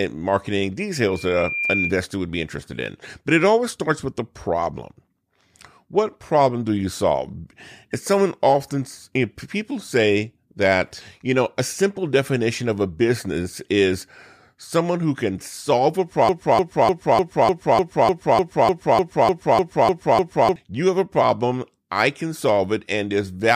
and marketing details that a, an investor would be interested in. But it always starts with the problem. What problem do you solve? It's someone often, you know, people say that, you know, a simple definition of a business is someone who can solve a problem You have a problem. I can solve it and there's